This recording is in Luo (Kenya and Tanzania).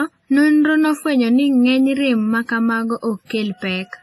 nonrono nofwenyo ni ng'eny rem ma kamago ok kel pek.